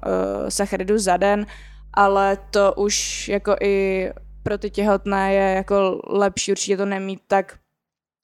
eh, sacharidu za den, ale to už jako i pro ty těhotné je jako lepší určitě to nemít tak,